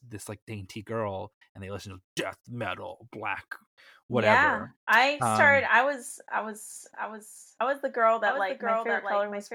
this like dainty girl, and they listen to death metal, black, whatever. Yeah, I started. Um, I was I was I was the girl that like my favorite color was